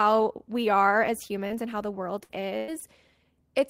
how we are as humans and how the world is it's